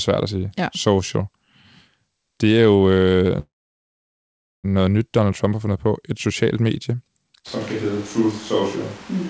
svært at sige. Ja. Social. Det er jo øh, noget nyt, Donald Trump har fundet på. Et socialt medie, som skal hedde Truth Social. Mm. Og øh,